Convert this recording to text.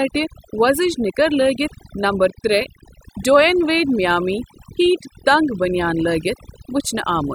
لٹہِ وۄزٕجۍ نِکَر لٲگِتھ نَمبر ترےٚ ڈوین ویڈ مِیامی ہیٖٹ تنٛگ بٔنِیان لٲگِتھ وٕچھنہٕ آمُت۔